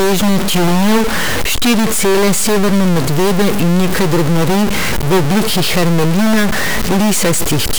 svežnje tjulnjev, štiri cele severne medvede in nekaj drobnarij v obliki hermelina, lisastih